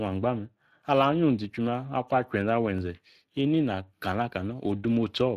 nung agba me̱ ala yuing zi ichwi me akung achue̱nze̱ awa e̱nze̱ inina kana kana